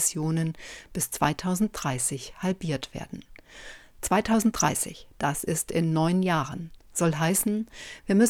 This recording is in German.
bis 2030 halbiert werden. 2030, das ist in neun Jahren, soll heißen, wir